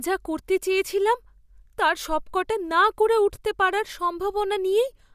যা করতে চেয়েছিলাম তার সবকটা না করে উঠতে পারার সম্ভাবনা নিয়েই